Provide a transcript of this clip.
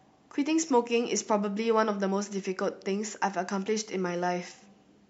quitting smoking is probably one of the most difficult things I've accomplished in my life